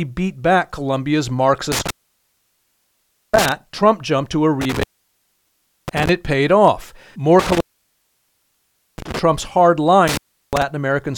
beat back Colombia's Marxist that, Trump jumped to Uribe's it paid off. More Trump's hard line Latin American